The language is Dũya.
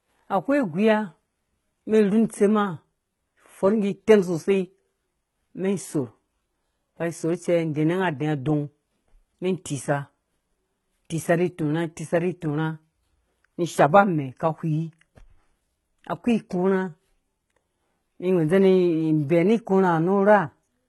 akwai uguya mɛn rhun itsema fɔr ngge tɛn sosei mɛn sorh ba cɛ dene nga adɛɛ dong mɛn tisa tisa ni turha tisa ni turha ni shapa amɛ ka whii akũ ikũrha ni ween ni bɛni ikurhã hã nu rha.